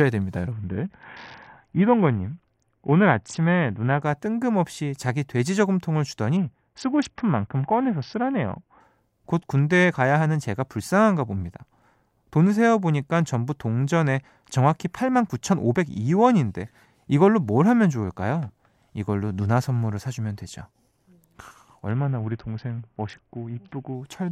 됩니다 여러분들 이동건님 오늘 아침에 누나가 뜬금없이 자기 돼지 저금통을 주더니 쓰고 싶은 만큼 꺼내서 쓰라네요. 곧 군대에 가야 하는 제가 불쌍한가 봅니다. 돈 세어보니까 전부 동전에 정확히 89,502원인데 이걸로 뭘 하면 좋을까요? 이걸로 누나 선물을 사주면 되죠. 얼마나 우리 동생 멋있고 이쁘고